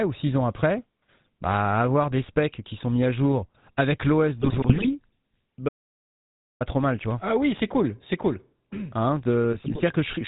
ou 6 ans après, bah, avoir des specs qui sont mis à jour avec l'OS d'aujourd'hui, bah, pas trop mal, tu vois. Ah oui, c'est cool, c'est cool. Hein, C'est-à-dire que je,